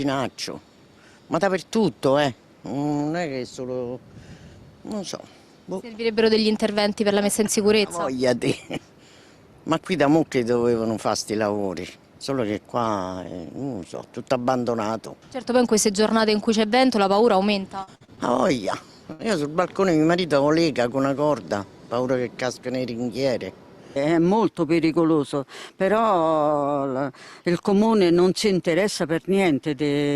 calcinaccio, ma dappertutto eh, non è che solo, non so. Boh. Servirebbero degli interventi per la messa in sicurezza? Voglia di... Ma qui da mucche dovevano fare sti lavori, solo che qua, eh, non so, tutto abbandonato. Certo, poi in queste giornate in cui c'è vento la paura aumenta. Ah, voglia. Io sul balcone mio marito lega con una corda paura che cascano i ringhiere. È molto pericoloso, però il comune non si interessa per niente de,